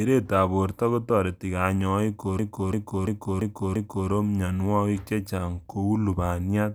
Keretab borto kotareti kanyoik koro mnyanwogik chechang kou lubaniat,